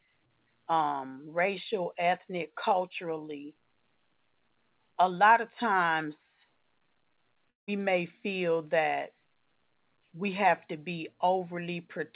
um, racial, ethnic, culturally, a lot of times we may feel that we have to be overly